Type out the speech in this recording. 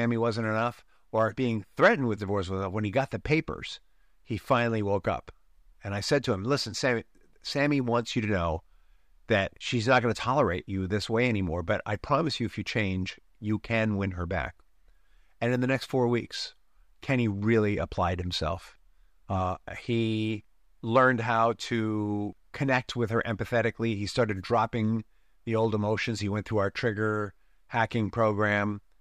Sammy wasn't enough or being threatened with divorce was enough. When he got the papers, he finally woke up. And I said to him, listen, Sammy, Sammy wants you to know that she's not going to tolerate you this way anymore. But I promise you, if you change, you can win her back. And in the next four weeks, Kenny really applied himself. Uh, he learned how to connect with her empathetically. He started dropping the old emotions. He went through our trigger hacking program.